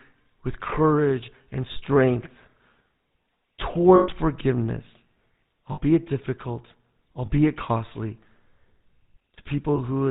with courage and strength towards forgiveness, albeit difficult, albeit costly, to people who would